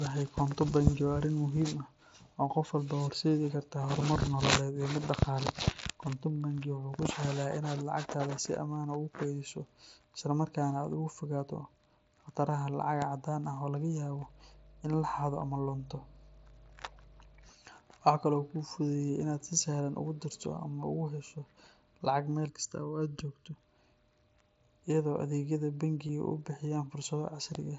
leedahay konto bangi waa arrin muhiim ah oo qof walba u horseedi karta horumar nololeed iyo mid dhaqaale. Konto bangi wuxuu kuu sahlaa inaad lacagtaada si ammaan ah ugu kaydiso, isla markaana aad uga fogaato khataraha lacag caddaan ah oo laga yaabo in la xado ama lunto. Waxa kale oo uu kuu fududeeyaa in aad si sahlan ugu dirto ama uga hesho lacag meel kasta oo aad joogto, iyadoo adeegyada bangigu ay bixiyaan fursado casri